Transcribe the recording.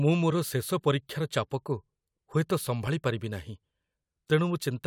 ମୁଁ ମୋର ଶେଷ ପରୀକ୍ଷାର ଚାପକୁ ହୁଏତ ସମ୍ଭାଳି ପାରିବି ନାହିଁ, ତେଣୁ ମୁଁ ଚିନ୍ତାରେ